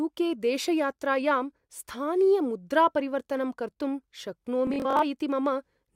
के देशयात्रायां स्थानीयमुद्रापरिवर्तनं कर्तुं शक्नोमि वा इति मम